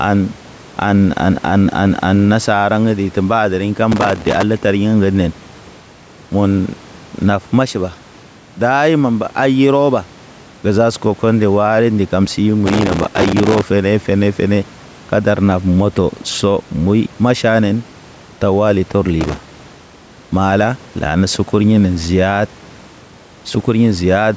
an an an an an nasa, taraŋ de te mba deriŋ kem mba de ale tar yeŋ ednen. Mun naf maʃ ɓa, daymam mba ayi roba, gezas ko konde wari ndi kam. Kam si mu yine mba ayi rofel, fene fene fene, kadar nap moto so. Moy maʃanen tawali tɔr liba, mala lane sukur yinen ziad, sukur ɲi ziada